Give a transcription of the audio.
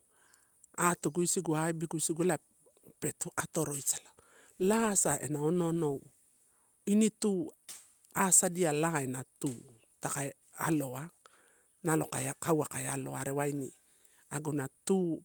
atugu isigu, aibuguisigu ela pe tuatoroisala. La asa ena ono onou, initu asadiai la ena tu takae aloa, nalo kaya kaua kaya aloa waini aguna tu